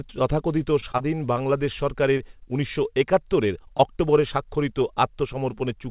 তথাকথিত স্বাধীন বাংলাদেশ সরকারের উনিশশো একাত্তরের অক্টোবরে স্বাক্ষরিত আত্মসমর্পণের